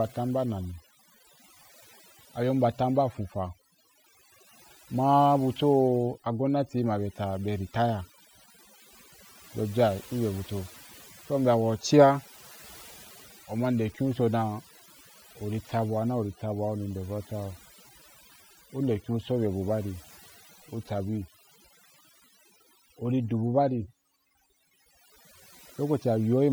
ba atam ba na ni ayo ba tam ba’ fonfa, na butso gomnati ma be tsa’ be retaya, be dʒuni yi ye butso, so u mbyaa wa cia u ma nde kini’u so dān u ri tsubu’a na u tsabu’a na u nde kin’u, so be bu bari uri du bu, bari lokaci’a yoi